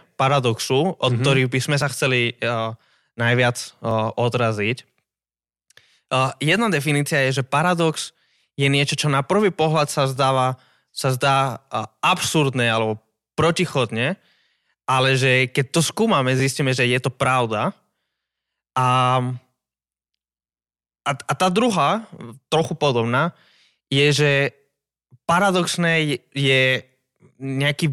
paradoxu, od mm-hmm. ktorých by sme sa chceli uh, najviac uh, odraziť. Uh, jedna definícia je, že paradox je niečo, čo na prvý pohľad sa, zdáva, sa zdá uh, absurdné alebo protichodne, ale že keď to skúmame, zistíme, že je to pravda. A, a, a tá druhá, trochu podobná, je, že paradoxné je nejaký